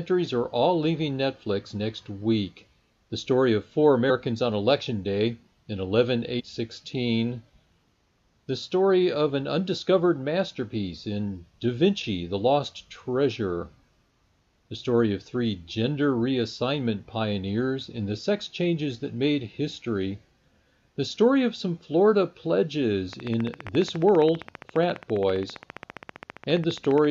are all leaving Netflix next week. The story of four Americans on Election Day in 11-8-16. The story of an undiscovered masterpiece in Da Vinci, The Lost Treasure. The story of three gender reassignment pioneers in the sex changes that made history. The story of some Florida pledges in This World, frat boys, and the story